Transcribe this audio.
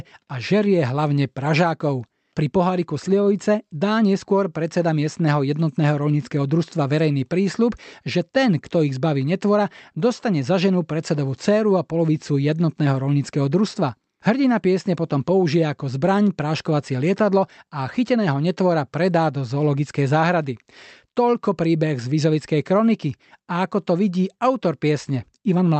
a žerie hlavne Pražákov. Pri poháriku Slivovice dá neskôr predseda miestneho jednotného rolnického družstva verejný prísľub, že ten, kto ich zbaví netvora, dostane za ženu predsedovú dceru a polovicu jednotného rolnického družstva. Hrdina piesne potom použije ako zbraň práškovacie lietadlo a chyteného netvora predá do zoologickej záhrady. Toľko príbeh z Vizovickej kroniky a ako to vidí autor piesne Ivan